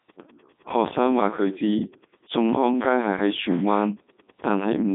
學生話佢知眾安街係喺荃灣，但係唔